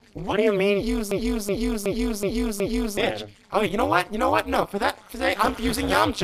What do you mean useless? bitch. Away, oh wait, you know what? You know what? No, for that for say I'm using